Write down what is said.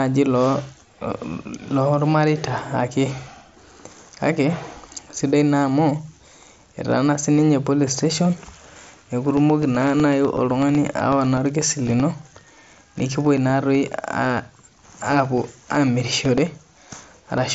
naaji loo irmareita ake kake sidai naa amu ketaana sininye police station neeku etumoki naaji oltung'ani awa orkesi lino nikipuoi apuo amirishore ashu